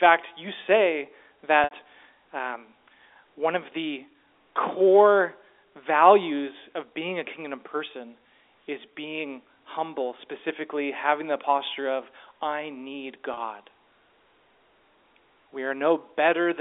fact, you say that um, one of the core values of being a kingdom person is being humble, specifically having the posture of, I need God. We are no better